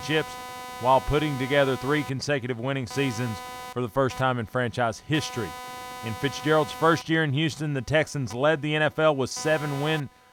while putting together three consecutive winning seasons for the first time in franchise history. In Fitzgerald's first year in Houston, the Texans led the NFL with seven win